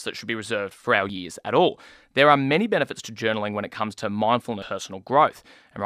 that should be reserved for our years at all. There are many benefits to journaling when it comes to mindfulness personal growth. And